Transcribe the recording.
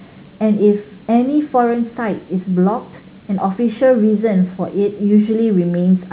and if any foreign site is blocked an official reason for it usually remains